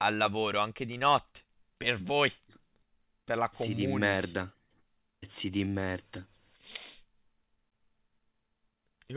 al lavoro, anche di notte, per voi, per la comune. Sì, di merda. Pezzi di merda. Io-